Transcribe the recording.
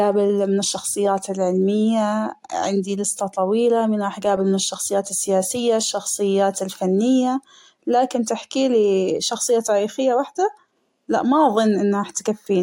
اقابل من الشخصيات العلمية عندى لستة طويلة ، مين راح أقابل من الشخصيات السياسية ، الشخصيات الفنية ، لكن تحكينى عن شخصية تاريخية واحدة لا ما أظن راح تكفينى